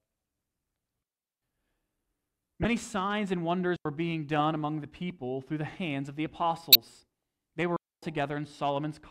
Many signs and wonders were being done among the people through the hands of the apostles. They were together in Solomon's